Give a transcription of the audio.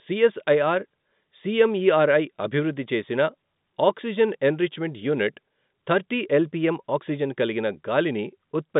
CSIR CMERI అభివృద్ధి చేసిన oxygen enrichment unit thirty LPM oxygen కలిగిన గాలిని ఉత్పత్తి